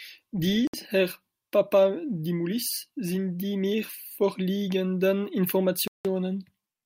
Dies, Herr Papadimoulis, sind die mir vorliegenden Informationen.